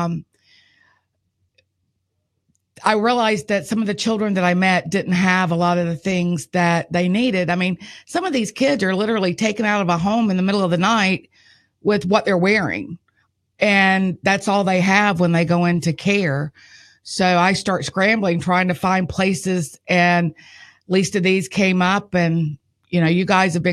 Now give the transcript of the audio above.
I realized that some of the children that I met didn't have a lot of the things that they needed. I mean, some of these kids are literally taken out of a home in the middle of the night with what they're wearing, and that's all they have when they go into care. So I start scrambling, trying to find places. And least of these came up. And, you know, you guys have been